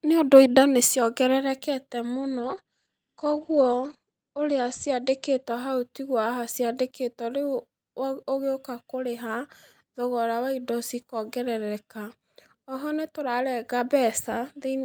Nĩũndũ indo nĩciongererekete mũno, koguo, ũrĩa ciandĩkĩtwo hau tiguo haha ciandĩkĩtwo rĩu, ũgĩũka kũrĩha, thogora wa indo cikongerereka, oho nĩtũrarenga mbeca thĩ